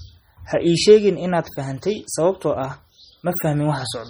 "Ha ii sheegin inaad fahantay sababtoo ah ma fahmin waxa socda."